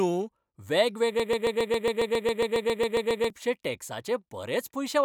वेगवेगळ्या खुबशें टॅक्साचे बरेच पयशे